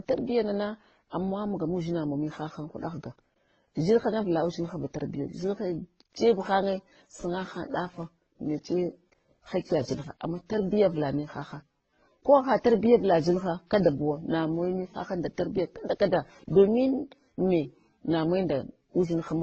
tarbiya nana ama maga mudzinamawa muhaha an huɗa ghga, dzilhana avla udzinhab tarbiyau, dzilhe jeb hange sanga han ɗafa, nache haki ama tarbiya avla mihaha. Ko haha tarbiya avla dzilha, kadabuwa namuwe mihaha nda tarbiya kada kada domin me namuwe nda udzinha